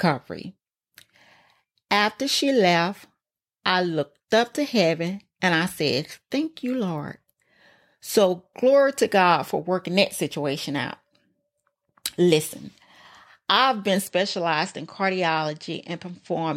recovery. After she left, I looked up to heaven and I said, Thank you, Lord. So, glory to God for working that situation out. Listen, I've been specialized in cardiology and performing